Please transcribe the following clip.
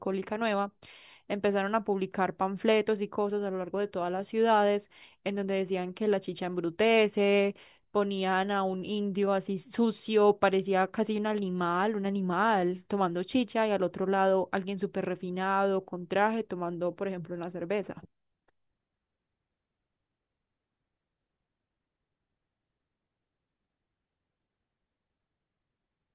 alcohólica nueva. Empezaron a publicar panfletos y cosas a lo largo de todas las ciudades en donde decían que la chicha embrutece, ponían a un indio así sucio, parecía casi un animal, un animal tomando chicha y al otro lado alguien súper refinado con traje tomando, por ejemplo, una cerveza.